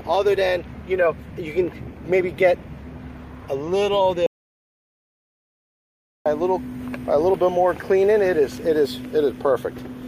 Other than, you know, you can maybe get a little the a little by a little bit more cleaning. It is it is it is perfect.